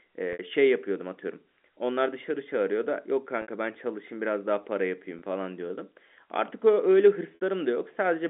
e, şey yapıyordum atıyorum. Onlar dışarı çağırıyor da yok kanka ben çalışayım biraz daha para yapayım falan diyordum. Artık o öyle hırslarım da yok. Sadece